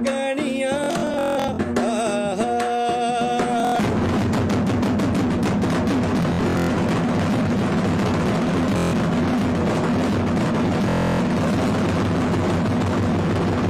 ਨਗਰ